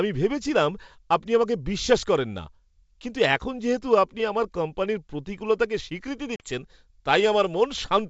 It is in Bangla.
আমি ভেবেছিলাম আপনি আমাকে বিশ্বাস করেন না। কিন্তু এখন যেহেতু আপনি আমার কোম্পানির প্রতিকূলতাকে স্বীকৃতি দিয়েছেন, তাই আমার মন শান্ত